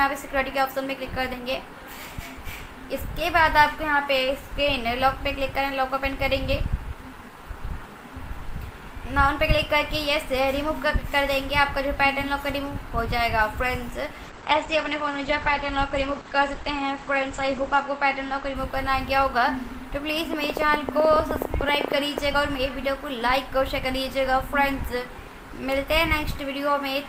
यहाँ पे सिक्योरिटी के ऑप्शन में क्लिक कर देंगे इसके बाद आपको यहाँ पे स्क्रीन लॉक पे क्लिक करें लॉक ओपन करेंगे नाउन पे क्लिक करके यस रिमूव कर, कर देंगे आपका जो पैटर्न लॉक का रिमूव हो जाएगा फ्रेंड्स ऐसे अपने फ़ोन में जो आप पैटर्न लॉक रिमूव कर सकते हैं फ्रेंड्स आई होप आपको पैटर्न लॉक रिमूव करना आ गया होगा तो प्लीज़ मेरे चैनल को सब्सक्राइब कर लीजिएगा और मेरी वीडियो को लाइक और शेयर कर लीजिएगा फ्रेंड्स मिलते हैं नेक्स्ट वीडियो में